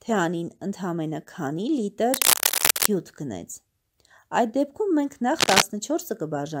թե Անին ընդամենը քանի լիտր հյութ գնեց։ Այդ դեպքում մենք նախ 14-ը կբաժանենք